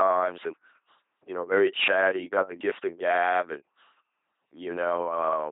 times and, you know, very chatty, got the gift of gab and, you know, um,